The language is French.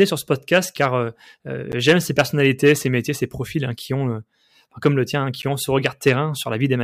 sur ce podcast car euh, j'aime ces personnalités, ces métiers, ces profils hein, qui ont, comme le tien, hein, qui ont ce regard terrain sur la vie des